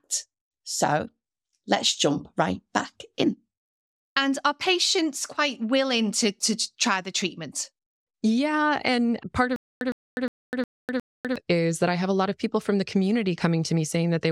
So let's jump right back in. And are patients quite willing to, to try the treatment? Yeah. And part of is that I have a lot of people from the community coming to me saying that they